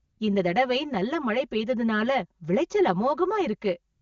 இந்த தடவை நல்ல மழை பெய்ததுனால விளைச்சல் அமோகமா இருக்கு